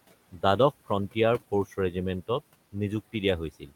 দ্বাদশ frontier force ৰেজিমেণ্টত নিযুক্তি দিয়া হৈছিল।